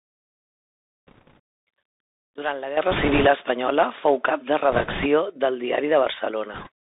Durant la guerra civil espanyola fou cap de redacció del Diari de Barcelona.